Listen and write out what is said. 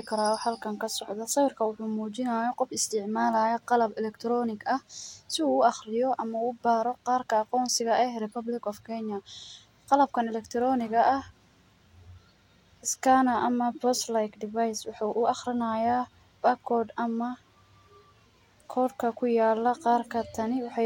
karaa waxa halkan ka socdo ,sawirka waxuu muujinaaya qof isticmaalaya qalab electronic ah si uu u aqriyo ama u baaro kaarka aqoonsiga eh republic of kenya ,qalabkan elecronic ga ah ,scanner ama post-like device waxuu u aqrinayaa back code ama code ka ku yaala ,qaar ka tani waxeey